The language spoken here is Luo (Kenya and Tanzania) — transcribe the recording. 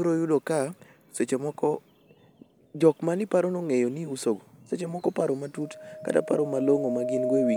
ibroyudo ka seche moko, jok maniparo ni ong'eyo ni iuso, seche moko paro matut kata paro malong'o magin go ewi